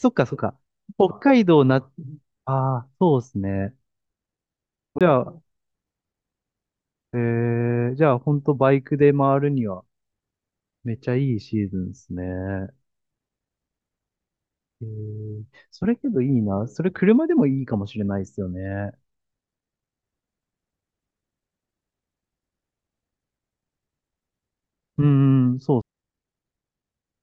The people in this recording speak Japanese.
そっか、そっか。北海道、夏、ああ、そうっすね。こじゃあ、えー、じゃあ、ほんとバイクで回るには、めっちゃいいシーズンっすね。えー、それけどいいな。それ車でもいいかもしれないっすよね。うーん、そうっ